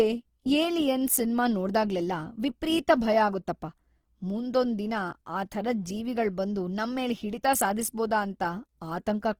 "alien" cinema ನೋಡ್ದಾಗ್ಲೆಲ್ಲಾ ವಿಪ್ರೀತ ಭಯ ಆಗುತ್ತಪ್ಪ, ಮುಂದೊಂದ್‌ ದಿನ ಆ ಥರದ್‌ ಜೀವಿಗಳ್‌ ಬಂದು ನಮ್‌ ಮೇಲೆ ಹಿಡಿತ ಸಾಧಿಸ್ಬೋದಾ ಅಂತ ಆತಂಕ